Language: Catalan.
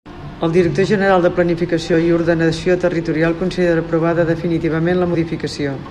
El director general de Planificació i Ordenació Territorial considera aprovada definitivament la modificació.